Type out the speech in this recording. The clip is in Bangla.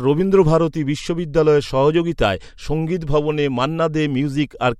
রবীন্দ্র ভারতী বিশ্ববিদ্যালয়ের সহযোগিতায়, সঙ্গীত ভবনে মান্না দে মিউজিক